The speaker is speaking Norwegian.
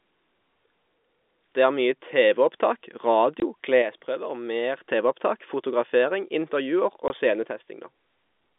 Det er mye tv-opptak, radio, klesprøver, mer tv-opptak, fotografering, intervjuer og scenetesting nå.